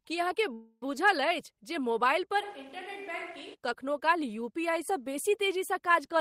की अहाँकेँ बूझल अछि जे मोबाइल पर इंटरनेट बैंकिंग कखनो काल यूपीआईसँ बेसी तेजी स काज